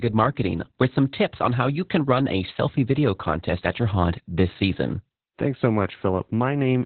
Good Marketing with some tips on how you can run a selfie video contest at your haunt this season. Thanks so much, Philip. My name